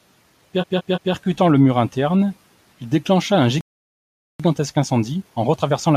Percutant le mur interne, il déclencha un gigantesque incendie en retraversant la